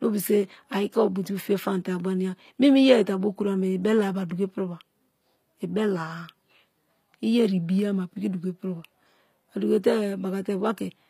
no be say a̠ i̠ be̠ obuju fiyefamate aniya meme i yari-te a bo kuram te̠ ibelawa be-e a dugo lpiriba, ibela-a iyeniya ibiya me a̠ piki dugo i̠ piriban odu̠go̠te̠-e bakake wa-ke